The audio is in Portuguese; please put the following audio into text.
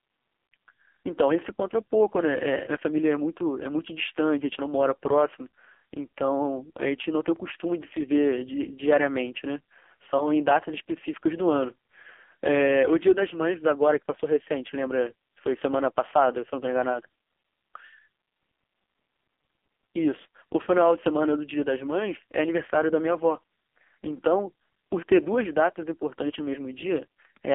Então, a gente se encontra pouco, né? É, minha família é muito, é muito distante, a gente não mora próximo. Então, a gente não tem o costume de se ver di- diariamente, né? São em datas específicas do ano. É, o Dia das Mães agora que passou recente, lembra? Foi semana passada, se eu não estou enganado. Isso. O final de semana do Dia das Mães é aniversário da minha avó. Então, por ter duas datas importantes no mesmo dia, é